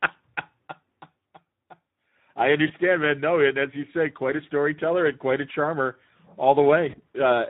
I understand, man. No, and as you say, quite a storyteller and quite a charmer all the way. Uh,